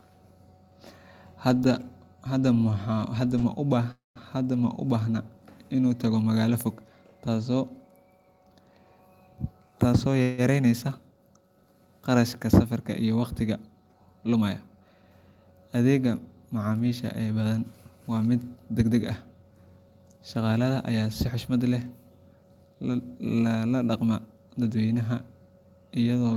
hadda ma u baahna inuu tago magaalo fog, taasoo yareynaysa kharashka safarka iyo waqtiga lumaya. Adeegga macaamiisha ee badanaa waa mid degdeg ah, shaqaalaha ayaana si xushmad leh u la dhaqma dadweynaha, iyadoo